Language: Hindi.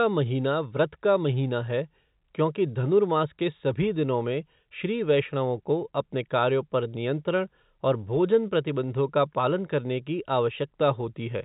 महीना व्रत का महीना है क्योंकि धनुरमास के सभी दिनों में श्री वैष्णवों को अपने कार्यों पर नियंत्रण और भोजन प्रतिबंधों का पालन करने की आवश्यकता होती है।